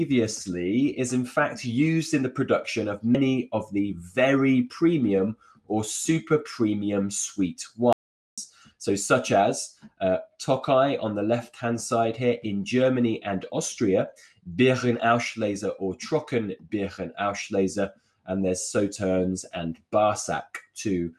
previously, is in fact used in the production of many of the very premium or super premium sweet wines. So such as uh, Tokai on the left-hand side here in Germany and Austria, Beerenauslese or Trocken Beerenauslese, and there's Sauternes and Barsac too